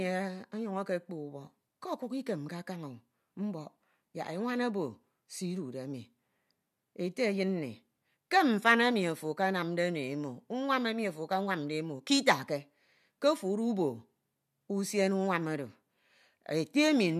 ọnyuñ ekekpe ubọk ke ọkuk ikemke kaña- o, mbọk yak e- wana obo se idude emi. Ete eyin nni ke mfan emi ofo akanamde ono emo, ke unwam emi ofo akanwamde imo ke itakke, ke ofo udubo usiene unwam oro, ete